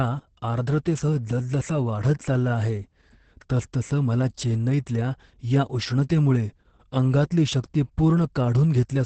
आर्द्रतेसह जसजसा वाढत चालला आहे तसतसं मला चेन्नईतल्या या उष्णतेमुळे अंगातली शक्ती पूर्ण काढून घेतल्यासारखं